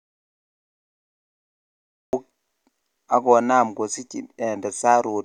ak konam inendet kosich saruryet